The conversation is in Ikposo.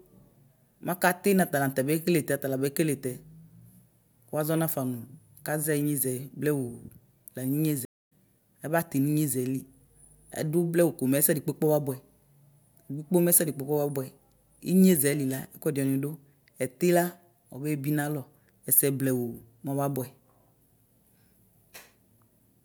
makati natalata bekeletɛ ta bekeleke tɛ, wʋazɔ nafa nʋ kaza inyezayɛ blewʋ, lanʋ inyeza, ɛbati ninyezali, edʋ blewʋɛ kʋmɛ ɛsɛ di kpokpo woa bʋɛ, di kpo mɛ ɛsɛ di kpokpo woa bʋɛ; inyezali la ɛkʋɛdi ɔmidʋ, ɛtila ɔbe bi nalɔ ɛsɛ blewʋ mɔvabʋɛ